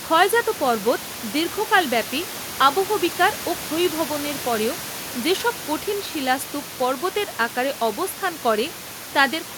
ক্ষয়জাত পর্বত দীর্ঘকাল ব্যাপী আবহবিকার ও ক্ষয়ীভবনের পরেও যে সব কঠিন শিলাস্তূপ পর্বতের আকারে অবস্থান করে তাদের